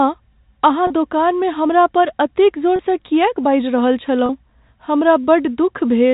अहाँ दोकानमे हमरा पर एतेक जोरसँ किएक बाजि रहल छलहुँ, हमरा बड़ दुख भेल।